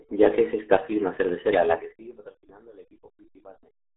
ya que es esta firma cervecera la que sigue patrocinando al equipo principalmente.